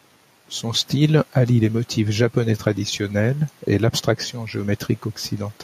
Son style allie les motifs japonais traditionnels et l'abstraction géométrique occidentale.